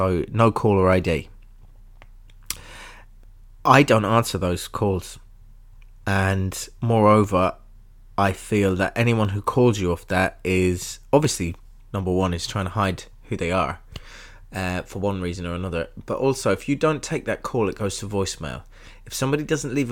so no caller ID. I don't answer those calls, and moreover, I feel that anyone who calls you off that is obviously number one is trying to hide who they are uh, for one reason or another. But also, if you don't take that call, it goes to voicemail. If somebody doesn't leave